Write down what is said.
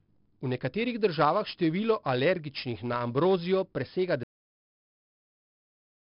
V nekaterih državah število alergičnih na ambrozijo presega